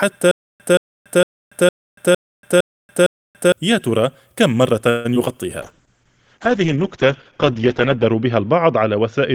حتى يا ترى كم مره يغطيها؟ هذه النكتة قد يتندر بها البعض على وسائل